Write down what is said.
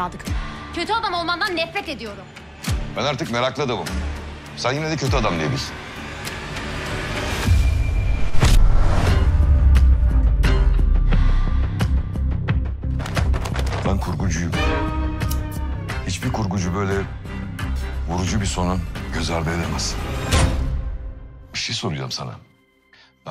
Sadık. Kötü adam olmandan nefret ediyorum. Ben artık meraklı adamım. Sen yine de kötü adam diyebilirsin. Ben kurgucuyum. Hiçbir kurgucu böyle vurucu bir sonu göz ardı edemez. Bir şey soracağım sana.